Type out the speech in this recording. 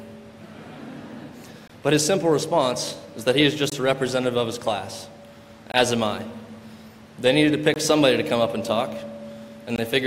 But his simple response is that he is just a representative of his class, as am I. They needed to pick somebody to come up and talk, and they figured